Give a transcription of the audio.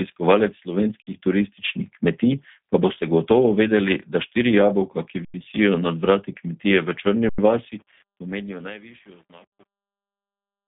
obiskovalec slovenskih turističnih kmetij, pa boste gotovo vedeli, da štiri jabolka, ki visijo nad vrati kmetije v Črni vasi, pomenijo najvišjo oznako za turistično kmetijo...